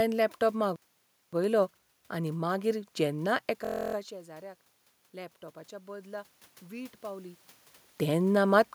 laptop मागयलो आनी मागीर जेन्ना एका शेजाऱ्याक लॅपटॉपाच्या बदला वीट पावली तेन्ना मात